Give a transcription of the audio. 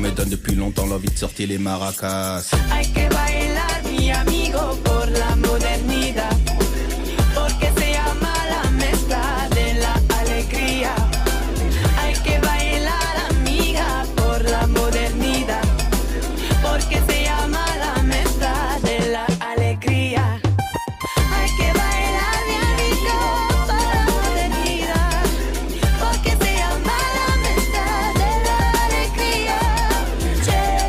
me donne depuis longtemps l'envie de sortir les maracas.